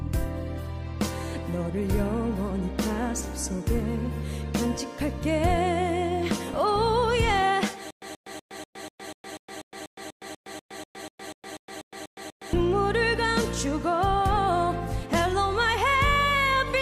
너를 영원히 가슴속에